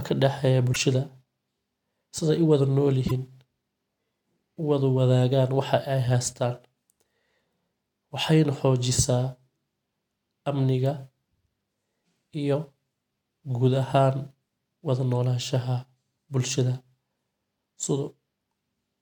kadaxeeya bulshada siday u wada nolyihiin u wada wadaagan waxa ay haastan waxayna xoojisa amniga iyo guud ahaan wada nolashaha bulshada sidu